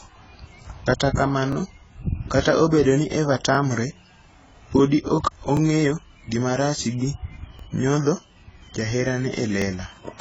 Kata kamano, kata obedo ni Eva tamore, podi ok ong'eyo gima rach gi nyodho jaherane e lela.